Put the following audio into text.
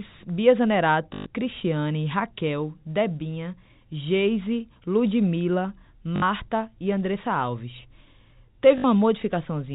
Bia Zanerato, Cristiane, Raquel, Debinha, Geise, Ludmila, Marta e Andressa Alves. Teve uma modificaçãozinha